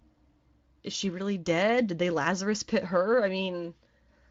Is she really dead? Did they Lazarus pit her? I mean,